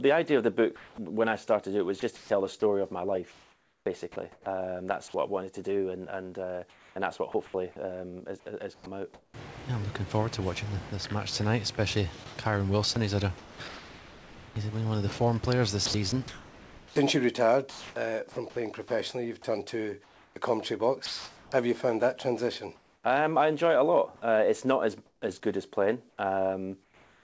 the idea of the book when I started it was just to tell the story of my life basically. Um, that's what I wanted to do, and and uh, and that's what hopefully um, has, has, come out. Yeah, I'm looking forward to watching this match tonight, especially Kyren Wilson. He's had a he's been one of the form players this season. Since you retired uh, from playing professionally, you've turned to the commentary box. Mm. Have you found that transition? Um, I enjoy it a lot. Uh, it's not as as good as playing. Um,